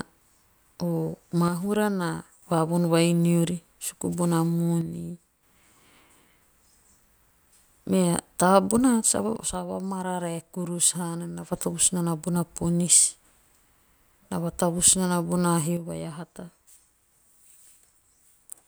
mahu ra na vavon vai niori. suku bona moni. Mea taba bona sa va va mararae kurus haana. na vatavus nana bona ponis. Na vatavus nana bona hoi vai a hata.